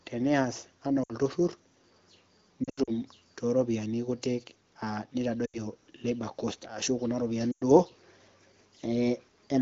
tenias anaa olturur, netum tooropiyiani kutitik, neitadoyio labor cost ashu kuna ropiyiani duo